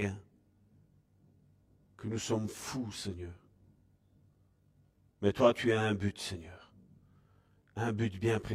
rien, que nous sommes fous, Seigneur. Mais toi, tu as un but, Seigneur. Un but bien